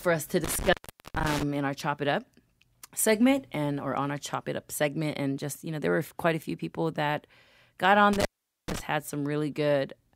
for us to um, in our Chop It Up segment?" and or on our Chop It Up segment, and just you know, there were quite a few people that got on had some really good